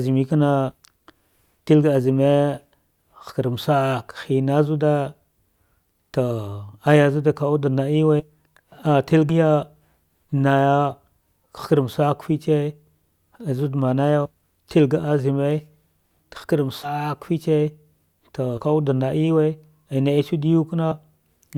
azami kana, tel ga azami, hakar mas ka hira zude to aya zade, kawude naah na yuwe, ah telga mifa naya hakarmask fetse azud manaja, tel ga azami, hakar maska fatse to kawude de naah yuwe, nde tsawude yew kana